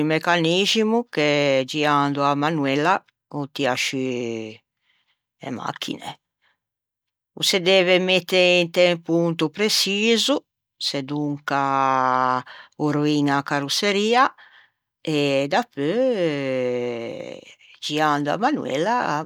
un mecaniximo che giando a manoela o tia sciù e machine. O se deve mette inte un ponto preçiso sedonca o roiña a carrosseria e dapeu giando a manoela